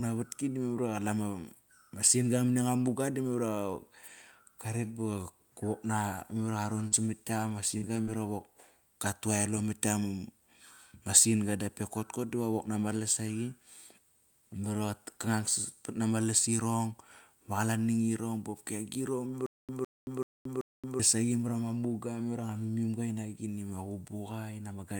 naa vatki da memar iva qala ma sin-ga mania nga muga da memar va qaret ba qa wok na. Memar iva qa ron samat tklak ama sin-ga. Memar wok qatu elo matkiak ama sin-ga dap me kotkot diva qa vok nama lasaqi mara qangsas pat na ma lasirong, ma qalanang irong ba qopki agirong. Mamar lasaqi mara ma muga, mara nga mimimga inak agini nga qubuqa, inak ama